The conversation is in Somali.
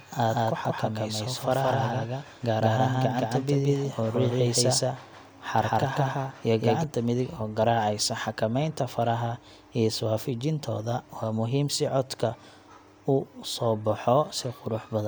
aad ku xakameyso farahaaga, gaar ahaan gacanta bidix oo riixaysa xadhkaha, iyo gacanta midig oo garaacaysa. Xakameynta faraha iyo iswaafajintooda waa muhiim si codka u soo baxo si qurux badan.